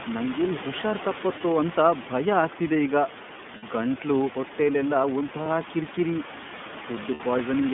ನಂಗೆಲ್ಲ್ ಹುಷಾರ್ ತಪ್ಪತ್ತೋ ಅಂತ ಭಯ ಆಗ್ತಿದೆ ಈಗ. ಗಂಟ್ಲು, ಹೊಟ್ಟೆಲೆಲ್ಲ ಒಂಥರಾ ಕಿರ್ಕಿರಿ.. ಫುಡ್ ಪಾಯ್ಸನಿಂಗ್